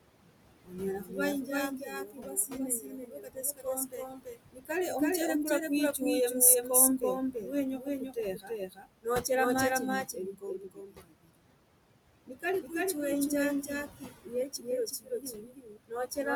Enyela khuva injaki, enyela khuva sina, enyela khuva kata sikombe. Nekali omuchele kula kwichve musikombe niwenya khukutekha nochera machi vikombe viviri, nekali kuichve injaki ye chikiro chiviri nochera